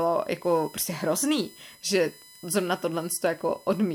bylo jako prostě hrozný, že zrovna tohle to jako odmít.